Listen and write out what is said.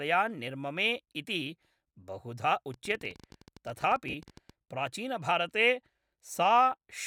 निर्ममे इति बहुधा उच्यते, तथापि प्राचीनभारते